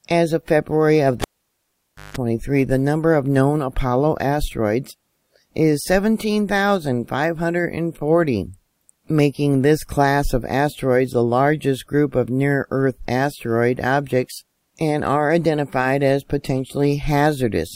As of February of 2023, the number of known Apollo asteroids is 17,540 making this class of asteroids the largest group of near-Earth asteroid objects and are identified as potentially hazardous